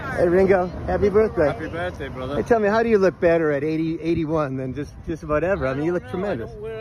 Hey, Ringo, happy birthday. Happy birthday, brother. Hey, tell me, how do you look better at 80, 81 than just, just about ever? I, I mean, you look know. tremendous. I don't wear